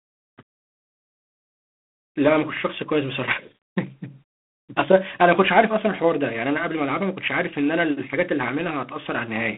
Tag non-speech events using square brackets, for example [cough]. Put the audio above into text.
لا أنا ما كنتش شخص كويس بصراحة [laughs] اصل انا ما كنتش عارف اصلا الحوار ده يعني انا قبل ما العبها ما كنتش عارف ان انا الحاجات اللي هعملها هتاثر على النهايه